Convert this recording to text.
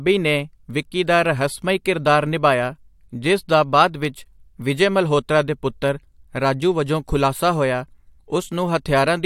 ਨੇ ਵਿੱਕੀ ਦਾ ਰਹੱਸਮਈ ਕਿਰਦਾਰ ਨਿਭਾਇਆ, ਜਿਸ ਦਾ ਬਾਅਦ ਵਿੱਚ ਵਿਜੇ ਮਲਹੋਤਰਾ ਦੇ ਪੁੱਤਰ, ਰਾਜੂ ਵਜੋਂ ਖੁਲਾਸਾ ਹੋਇਆ, ਉਸ ਨੂੰ ਹਥਿਆਰਾਂ ਦੀ